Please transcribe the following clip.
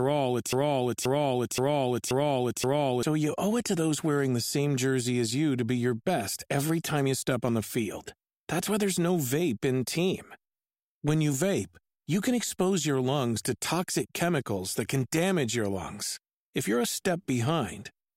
So you owe it to those wearing the same jersey as you to be your best every time you step on the field. That's why there's no vape in team. When you vape, you can expose your lungs to toxic chemicals that can damage your lungs. If you're a step behind,